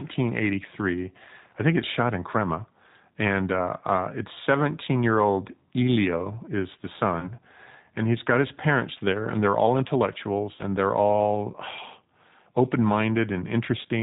1983. I think it's shot in Crema, and uh, uh, it's 17 year old Elio is the son, and he's got his parents there, and they're all intellectuals, and they're all. Oh, uh, open minded and interesting,